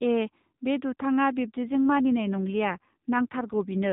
ए बे दुथाङा बिब्दिजों मानिनाय नंलिया नांथारगौ बिनो